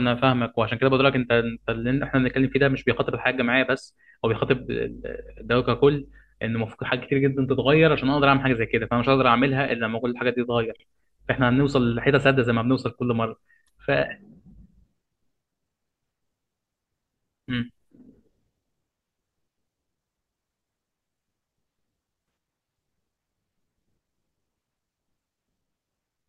انا فاهمك وعشان كده بقول لك انت انت اللي احنا بنتكلم فيه ده مش بيخاطب الحاجه معايا بس هو بيخاطب الدوله ككل ان المفروض حاجات كتير جدا تتغير عشان اقدر اعمل حاجه زي كده فانا مش هقدر اعملها الا لما كل الحاجات دي تتغير فاحنا هنوصل لحته سد زي ما بنوصل كل مره ف م-